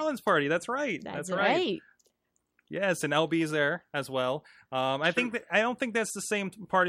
Carlin's party. That's right. That's, that's right. right. Yes, and LB's there as well. Um, I think that, I don't think that's the same party